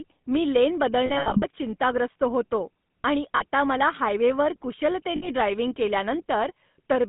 मी lane बदलण्याबाबत चिंताग्रस्त होतो, आणि आता मला हायवेवर कुशलतेनी ड्रायव्हिंग केल्यानंतर